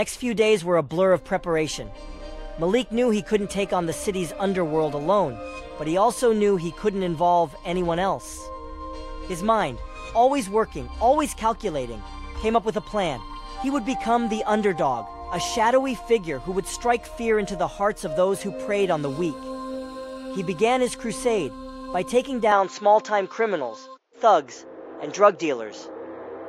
next few days were a blur of preparation, Malik knew he couldn't take on the city's underworld alone, but he also knew he couldn't involve anyone else. His mind, always working, always calculating, came up with a plan. He would become the underdog, a shadowy figure who would strike fear into the hearts of those who preyed on the weak. He began his crusade by taking down small time criminals, thugs, and drug dealers.